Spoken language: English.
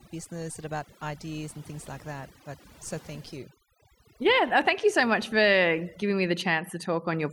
business and about ideas and things like that. But so thank you. Yeah, uh, thank you so much for giving me the chance to talk on your